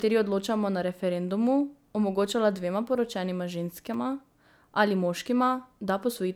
kateri odločamo na referendumu, omogočala dvema poročenima ženskama ali moškima, da posvojita